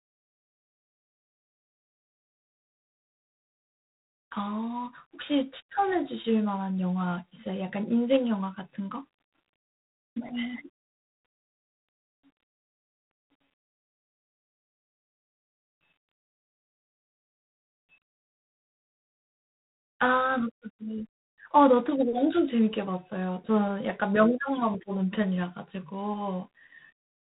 아 혹시 추천해 주실 만한 영화 있어요? 약간 인생 영화 같은 거? 네. 아 너튜브. 어 너튜브 엄청 재밌게 봤어요. 저는 약간 명장만 보는 편이라 가지고